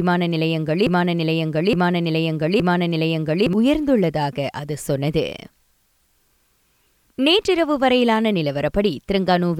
உயர்ந்துள்ளதாக அது சொன்னது நேற்றிரவு வரையிலான நிலவரப்படி திருங்கானூவில்